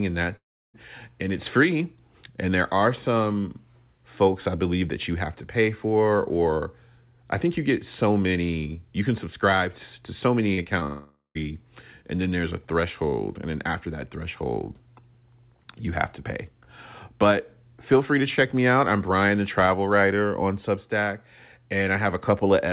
and that And it's free. And there are some folks I believe that you have to pay for, or I think you get so many, you can subscribe to so many accounts free. And then there's a threshold. And then after that threshold, you have to pay. But feel free to check me out. I'm Brian, the travel writer on Substack, and I have a couple of